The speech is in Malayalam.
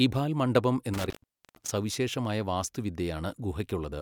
ഇഭാൽ മണ്ഡപം സവിശേഷമായ വാസ്തുവിദ്യയാണ് ഗുഹയ്ക്കുള്ളത്.